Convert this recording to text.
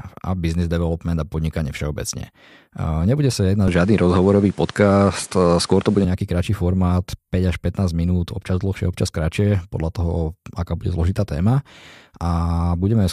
a business development a podnikanie všeobecne. Nebude sa jednať žiadny rozhovorový podcast, skôr to bude nejaký kratší formát, 5 až 15 minút, občas dlhšie, občas kratšie, podľa toho, aká bude zložitá téma. A a budeme